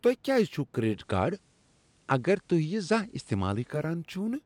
تۄہہ کیٛاز چھٗو کریڈٹ کارڈ اگر توہہِ یہِ زانٛہہ استعمالٕیہ کران چھِوٕ نہٕ ؟